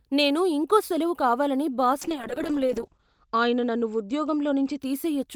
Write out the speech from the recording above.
నేను ఇంకో సెలవు కావాలని బాస్ని అడగడం లేదు. ఆయన నన్ను ఉద్యోగంలో నుంచి తీసేయొచ్చు.